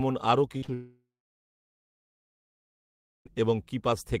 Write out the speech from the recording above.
এমন আরো কিছু এবং কিপাস